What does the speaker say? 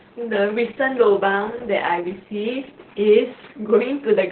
the recent lobang that I received is going to the